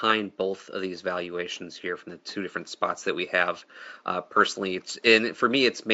behind both of these valuations here from the two different spots that we have. Uh, personally, it's and for me, it's